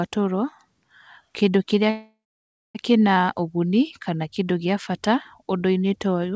gwatũrwo, kĩndũ kĩrĩa kĩna ũguni kana kĩndũ gĩa bata ũndũ-inĩ ta ũyũ,